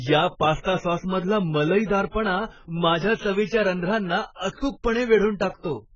या पास्ता सॉसमधला मलईदारपणा माझ्या चवीच्या रंध्रांना अचूकपणे वेढून टाकतो.